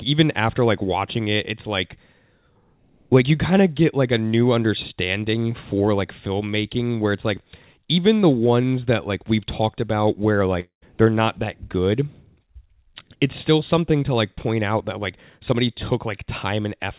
even after like watching it, it's like like you kind of get like a new understanding for like filmmaking where it's like even the ones that like we've talked about where like they're not that good it's still something to like point out that like somebody took like time and effort